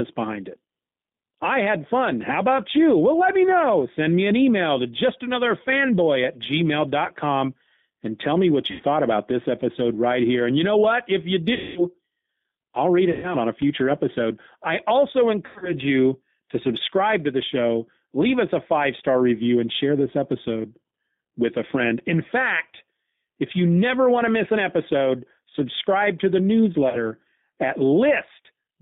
behind it. I had fun. How about you? Well, let me know. Send me an email to justanotherfanboy at gmail.com and tell me what thought about this episode right here. And you know what? If you do, I'll read on a future episode. I also encourage you to subscribe to the show, leave us a five star review, and share this episode with a friend. In fact, if you never want to miss an episode, subscribe to the newsletter at list